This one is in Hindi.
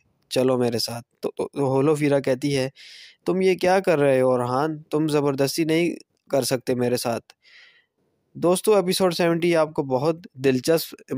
चलो मेरे साथ तो, तो, तो होलोफीरा कहती है तुम ये क्या कर रहे हो और हान तुम ज़बरदस्ती नहीं कर सकते मेरे साथ दोस्तों एपिसोड सेवेंटी आपको बहुत दिलचस्प